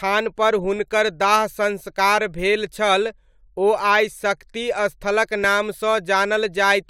स्थानपर हुनकर दाह संस्कार भेल छल ओ आइ शक्ति स्थलक नामसँ जानल जाइत